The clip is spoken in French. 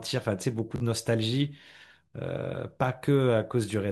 enfin, tu sais, beaucoup de nostalgie. Euh, pas que à cause du rétro